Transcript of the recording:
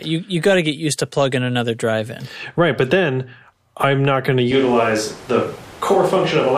You you got to get used to plugging another drive in. Right, but then I'm not going to utilize the core function of a